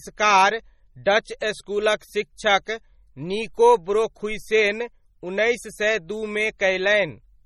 आविष्कार डच स्कूलक शिक्षक निको ब्रोखुइसेन उन्नैस सय दूमे कयलनि।